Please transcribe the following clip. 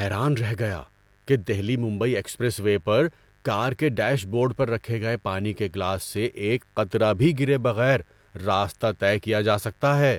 حیران رہ گیا کہ دہلی ممبئی ایکسپریس وے پر کار کے ڈیش بورڈ پر رکھے گئے پانی کے گلاس سے ایک قطرہ بھی گرے بغیر راستہ طے کیا جا سکتا ہے۔